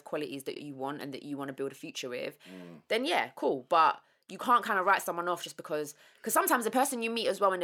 qualities that you want and that you want to build a future with, mm. then yeah, cool. But you can't kind of write someone off just because, because sometimes the person you meet as well in the